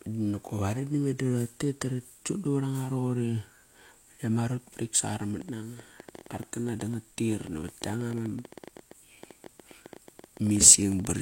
bonokop are da meda ratet darit sut navar anga roqori. Mar i rit sangar mat nanga. Karkanga da ngatir navat kianga ma ising ba